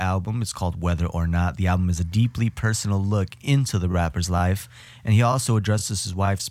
album. It's called Weather or Not. The album is a deeply personal look into the rapper's life, and he also addresses his wife's